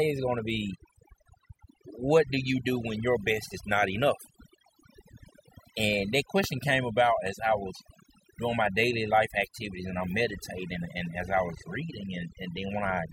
is going to be what do you do when your best is not enough? And that question came about as I was doing my daily life activities and I'm meditating and as I was reading and, and then when I